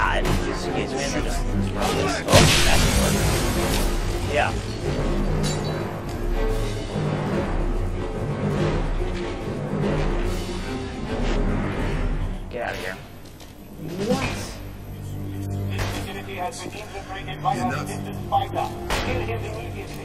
bad. Excuse me as I just throw this. Oh, that didn't work. Yeah. Get out of here. What? This facility has been infiltrated by a resistance fighter. Kill him immediately.